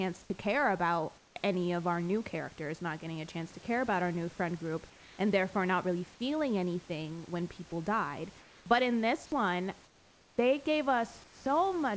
chance to care about any of our new characters, not getting a chance to care about our new friend group, and therefore not really feeling anything when people died. But in this one, they gave us so much